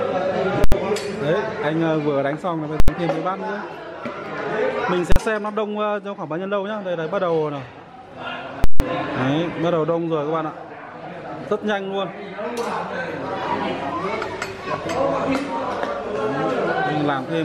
đấy anh à, vừa đánh xong là phải đánh thêm cái bát nữa mình sẽ xem nó đông trong khoảng bao nhiêu lâu nhá đây đấy bắt đầu rồi nào. đấy bắt đầu đông rồi các bạn ạ rất nhanh luôn mình làm thêm